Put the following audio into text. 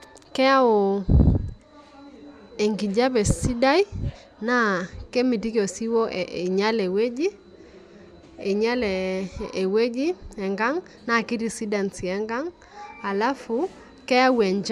kayau enkijape sidai na kemitiki osiwuo einyal eweji einyal eweji enkang' naa kitisidan sii enkang', halafu, keyau enchan,